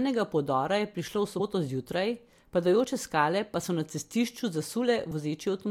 podora je prišlo v soboto zjutraj, padajoče skale pa so na cestišču zasule vozeči